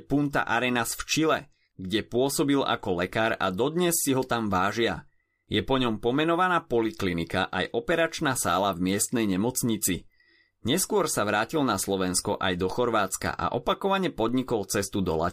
Punta Arenas v Čile, kde pôsobil ako lekár a dodnes si ho tam vážia – je po ňom pomenovaná poliklinika aj operačná sála v miestnej nemocnici. Neskôr sa vrátil na Slovensko aj do Chorvátska a opakovane podnikol cestu do